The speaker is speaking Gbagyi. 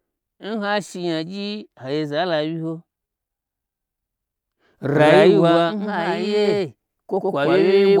N ha shi nyagyi hagye zala wyi ho rayuwa n haiyiye kwo kwa wyei wyei bwa